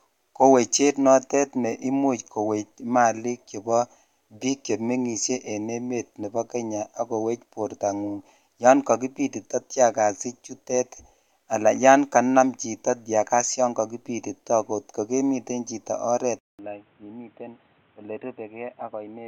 ko wechet neimuch kowech malik chebo biik chemeng'ishe en emet nebo kenya ak kowech bortang'ung yoon kokibitito tiagas ichutet alaan yoon konam chito tiagas yoon kokibitito kot ko kemi chito oreet alaan imiten olerubekee ak oinet